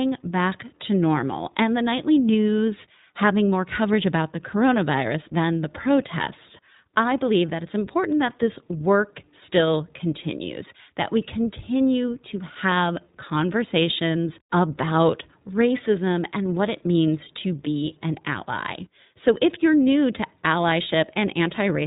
back to normal and the nightly news having more coverage about the coronavirus than the protests, I believe that it's important that this work still continues, that we continue to have conversations about racism and what it means to be an ally. So if you're new to allyship and anti